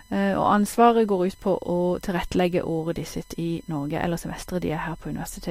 Og ansvaret går ut på tilrettelegge året de sitt i Norge eller semesteret de er her på universitetet.